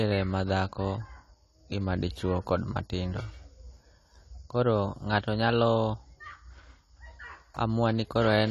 madhako gi madichwo kod matindo. Koro ng'ato nyalo amua ni koro